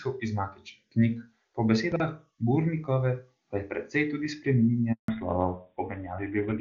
iz matičnih knjig, po besedah Burnikove pa je precej tudi spreminjanja naslovov ob menjavi